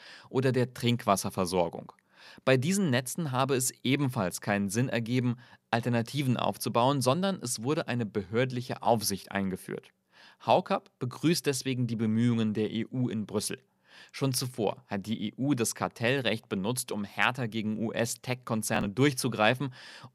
oder der Trinkwasserversorgung. Bei diesen Netzen habe es ebenfalls keinen Sinn ergeben, Alternativen aufzubauen, sondern es wurde eine behördliche Aufsicht eingeführt. Haukap begrüßt deswegen die Bemühungen der EU in Brüssel. Schon zuvor hat die EU das Kartellrecht benutzt, um härter gegen US-Tech-Konzerne durchzugreifen